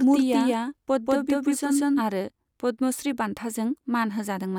मुर्तिआ पद्म बिभुषण आरो पद्म श्री बान्थाजों मान होजादोंमोन।